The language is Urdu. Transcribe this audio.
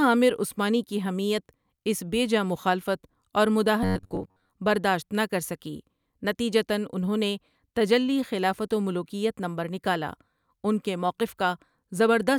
عامر عثمانی کی حمیت اس بے جا مخالفت اور مداہنت کو برداشت نہ کر سکی، نتیجتاً انہوں نے تجلی خلافت و ملوکیت نمبر نکالا، ان کے موقف کا زبردست